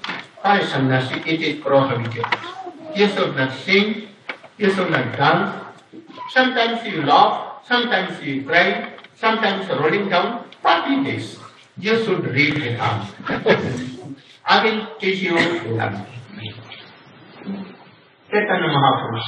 by sannyasi, it is prohibited. You should not sing, you should not dance. Sometimes you laugh, sometimes you cry, sometimes rolling down. What is this? You should read the out. I will teach you Vedanta. Chaitanya Mahaprabhu